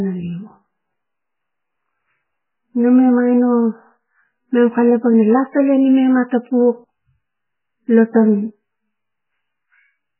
panalek na mem mai no me kalapang lak talimen atapuk la tang